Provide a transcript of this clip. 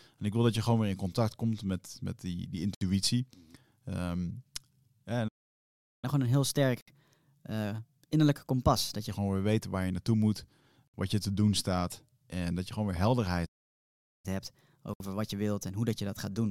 En ik wil dat je gewoon weer in contact komt met, met die, die intuïtie. Ehm, en gewoon een heel sterk uh, innerlijk kompas. Dat je gewoon weer weet waar je naartoe moet, wat je te doen staat. En dat je gewoon weer helderheid hebt over wat je wilt en hoe dat je dat gaat doen.